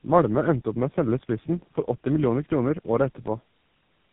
Malmö endte opp med å selge spissen for 80 millioner kroner året etterpå.